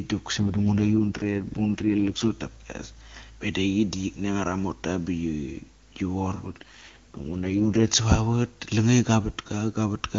kopisa meda nguna qi undret, bun rilak sopdopkias meda qitneng ara mota ba qi vorvat. Meda ngunaqi undret savavat langatis igua vatka, guavatka,